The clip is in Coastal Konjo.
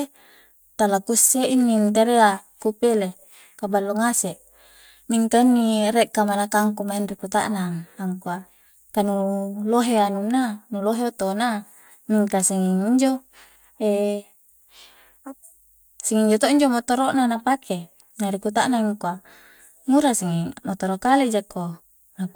tala ku isse inni nterea ku pile ka balo ngasek mingka inni kamanakang ku maing ri kutaknang angkua ka nu lohe anunna nu lohe oto na mingka sannging injo apa sanging injo to injo motoro'na na pake na ri kutaknang i angkua ngura senging a motoro kale jako